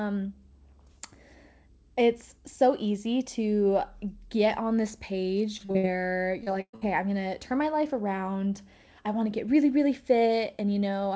Um, it's so easy to get on this page where you're like, okay, I'm gonna turn my life around. I wanna get really, really fit and, you know, I